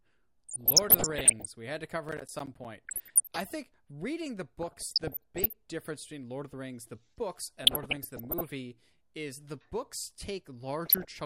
Lord of the Rings, we had to cover it at some point. I think reading the books, the big difference between Lord of the Rings, the books, and Lord of the Rings, the movie, is the books take larger chunks